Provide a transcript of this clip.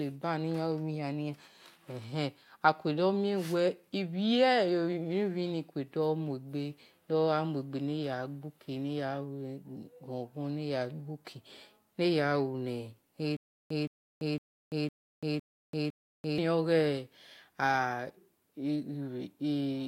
lue-emhin-hiani yan ehe akue domie we ibhie olimhin ni akue domuegbe dogha ghon-ghon do-gha gbuke ne ya lu ni eriyan oni oghe